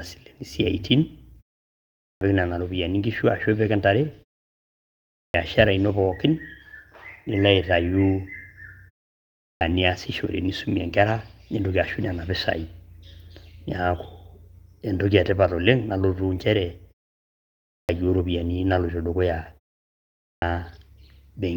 siaaitin, apik nenia ropiyiani nkishu ashu apik ntare, nipik biashara ino pookin nilo aitayu ilfaida niashishore nisomie inkera nintoki ashuku nenia mpesai, neaku entoki etipat oleng nalotu inchere oo ropiyiani naloto dukuya